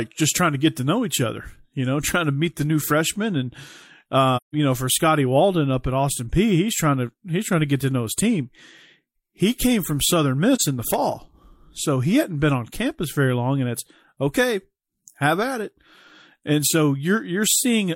just trying to get to know each other, you know, trying to meet the new freshmen and uh, you know, for Scotty Walden up at Austin Peay, he's trying to he's trying to get to know his team. He came from Southern Miss in the fall. So he hadn't been on campus very long and it's okay, have at it. And so you're you're seeing a,